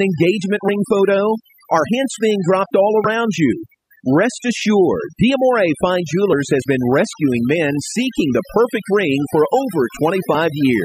engagement ring photo? Are hints being dropped all around you? Rest assured, D'Amore Fine Jewelers has been rescuing men seeking the perfect ring for over 25